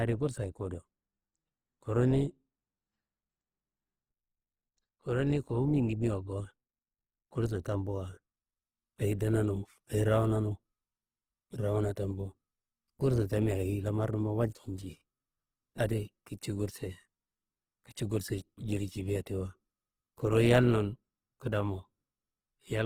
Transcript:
adi gursayi kuwudo, kuru niyi kawu gigimi ko, gursu tambuwa ayi ndunanum, ayi rawunonum, rawuno tambu. Gursu tammia lamarnuma walcu nji, adi kici gursiye, kici gursiyi jili cife tiwo. Kuru yalnun kadamo, yal